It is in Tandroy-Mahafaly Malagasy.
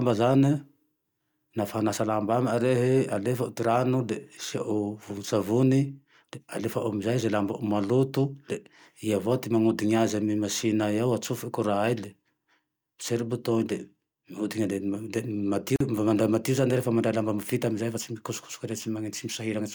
zane, lafa hanasa lamba amae rehe le alefao ty rano le asiao vovo-tsavony, de alefao amy zay ze lambao maloto. I avao ty manodiny aze amy masiny io ao. Atofoy courant ay le potsery bouton le-de miodiny le madio, mba mandra madio zane rehe fa mandray lamba vita amezay fa tsy mikosokosiky rehe fa tsy misahirana